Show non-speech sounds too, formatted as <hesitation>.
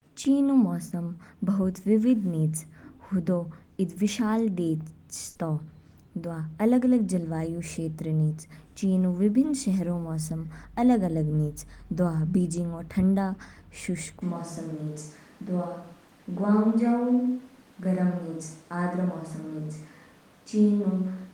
चीन ऊ मौसम बहुत विविध निच, हदौ ईद विशाल देश <hesitation> तौ। दवा अलग अलग जलवायु क्षेत्र निच, चीन ऊ विभिन्न शहरों मौसम अलग अलग निच। दवा बीजिंगो ठंडा रंग शुष्क मौसम निच, जबकि ग्वांगझोउ गर्म रंग आर्द्र मौसम निच। चीन ऊ चार